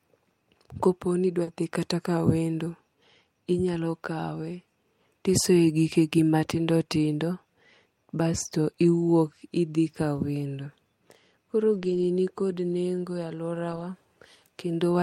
kopo ni idwa dhi kata ka wendo inyalo kawe tisoye gikegi matindo tindo basto iwuok idhi ka wendo. Koro gini ni kod nengo e aluora wa kendo